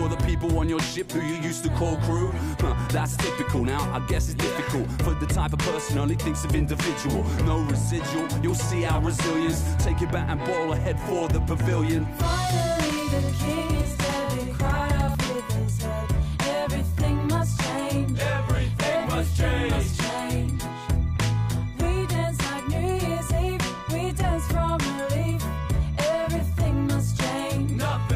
the people on your ship who you used to call crew. Huh, that's typical now, I guess it's difficult for the type of person only thinks of individual. No residual, you'll see our resilience. Take it back and ball ahead for the pavilion. Finally, the king is dead, they cried out for.